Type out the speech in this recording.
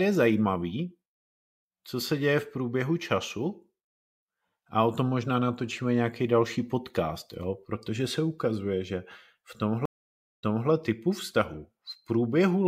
je zajímavý, co se děje v průběhu času, a o tom možná natočíme nějaký další podcast, jo? protože se ukazuje, že v tomhle typu vztahu v průběhu